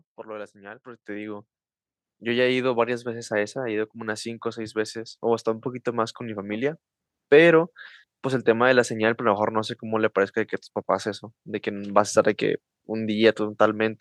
por lo de la señal, porque te digo, Yo ya he ido varias veces a esa, he ido como unas cinco o seis veces, o hasta un poquito más con mi familia, pero pues el tema de la señal, pero a lo mejor no sé cómo le parezca de que a tus papás eso, de que vas a estar de que un día totalmente